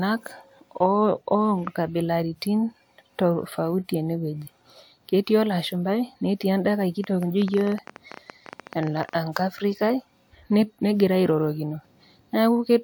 o o nkabilaitin tofauti enewueji ,ketii olashumbai netii endankai kitok nijo enkafrikai negira airorokino. Neaku ketiu